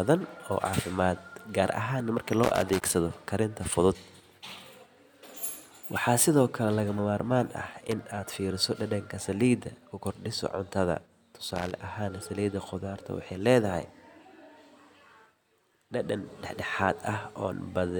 waxaa sido kale lagama maarmaan ah inaad fiiriso dadanka saliid ku kordiso cunada.